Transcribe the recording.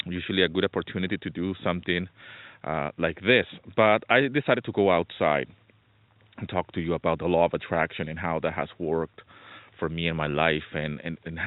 usually a good opportunity to do something uh, like this. But I decided to go outside and talk to you about the law of attraction and how that has worked for me in my life and, and, and